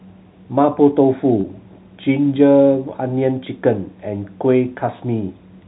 Mapo Tofu ginger onion chicken and kuih kasmi